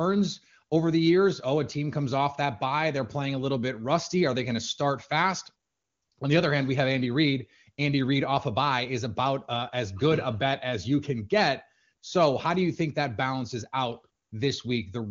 over the years. Oh, a team comes off that bye, they're playing a little bit rusty. Are they going to start fast? On the other hand, we have Andy Reid. Andy Reid off a bye is about uh, as good a bet as you can get. So, how do you think that balances out this week, the